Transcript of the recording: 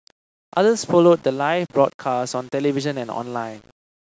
others followed the live broadcast on television and online